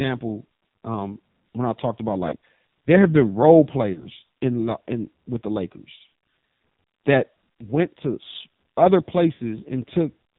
example um when I talked about like there have been role players in in with the Lakers that went to other places and took